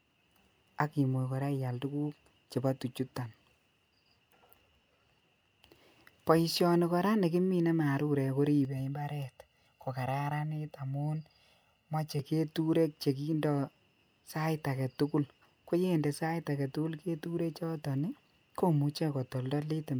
agiyaal koraa tuguk chebo tuchuton, boisyoni koraa nigimine marurek koribe koraa mbareet kogararaniit amuun moche keturek chegindoo sait agetugul, koyendee jeturek choton sait agetugul iih komuche kotoldolit